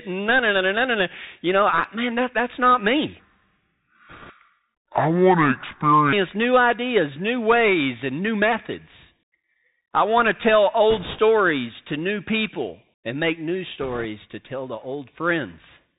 no, no, no, no, no, no. You know, I, man, that, that's not me. I want to experience new ideas, new ways, and new methods. I want to tell old stories to new people and make new stories to tell to old friends.